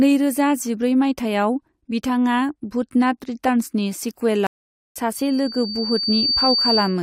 नैरोजा जिब्रै माइथायाव, बिथांआ भूतनाथ रिटार्न्सनि सिकुवेलआव सासे लोगो बुहुटनि फाव खालामो।